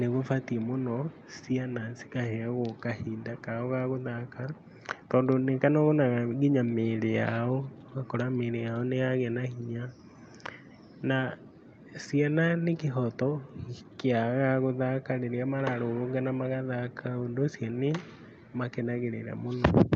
nĩgũbatiĩ mũno ciana cika heagwo kahinda kao ga gũthaka tondũ nĩ wonaga nginya mĩrĩ yao, ũgakora mĩrĩ yao nĩ yagĩa na hinya na ciana nĩ kĩhoto kĩa gũthata hĩndĩ ĩyo mara rũrũngana magathaka ũndũ ũcio nĩ makenagĩrĩra mũno.